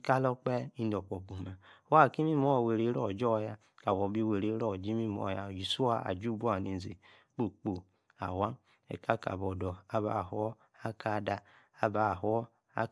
kali akpsi mer, waa-haa agii imemor werray wererar for yaa, kan awo-bi wereror ji mámor yaa, yi swaa ajwi-ibwi-nizi xposi kposi awaa eyi ka a ka-bodor aba-faor aka-ada, aba-foor-